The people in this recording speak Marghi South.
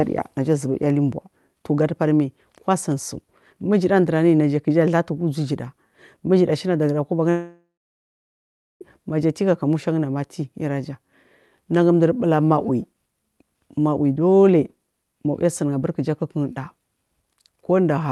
naga zubuya hari abumbiwa gaɗubarimi ku asuni su mu iguɗa aɗur anuyi naga thatu uza iguɗa ma iguɗa ashiba ɗaguri gakuba kakka mushaguda atie waya nagu mɗuri bukka mawi mawi doli naja suniun aburi kukun unda ko nda